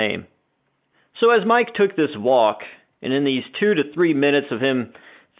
name. So, as Mike took this walk, and in these two to three minutes of him